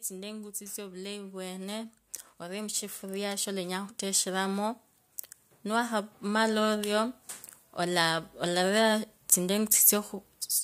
tsindegu tsitso vulayi vwene oreemushifuria sheorenyanga khuteshiramo niwakhamala orio olatasamo